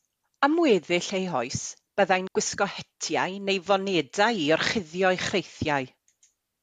Am weddill ei hoes, byddai'n gwisgo hetiau neu fonedau i orchuddio'i chreithiau.